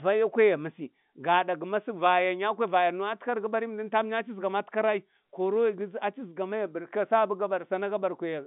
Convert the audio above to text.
gada gəmasə vayan yanko vayan atkəru, ga barin əmdan tam yaye achiəsga ma atatkaru ai koro achi azgama sabu ga bari, sana gabari,